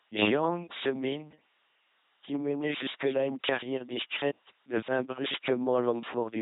Jiang Zemin, qui menait jusque-là une carrière discrète, devient brusquement l'homme fort du